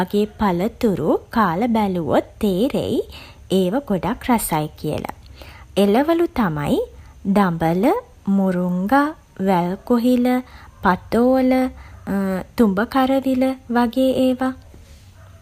වගේ පලතුරු කාල බැලුවොත් තේරෙයි, ඒවා ගොඩක් රසයි කියලා. එළවළු තමයි දඹල, මුරුංගා, වැල් කොහිල, පතෝල තුඹ කරවිල වගේ ඒවා.